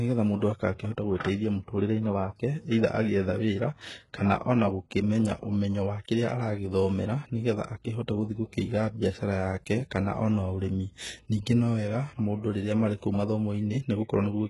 nĩgetha mũndũ agakĩhota gwĩteithia mũtũrĩre-inĩ wake either agĩetha wĩra kana ona gũkĩmenya ũmenyo wa kĩrĩa aragĩthomera nĩgetha akĩhote gũthiĩ gũkĩiga mbiacara yake kana ona ũrĩmi. Ningĩ no wega mũndũ rĩrĩa marĩ kũu mathomo-inĩ nĩ gũkorwo nĩ